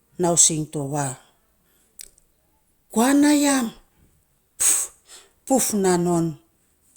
nausing towa, kua na yam puf naanon